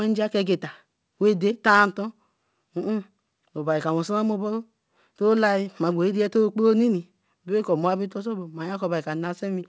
nja kegeta wey dey tai nton. obari ka wesamoru oboru. To lai to kporo nini breko mmu abere tonsun. Mayor kor obari ka na semi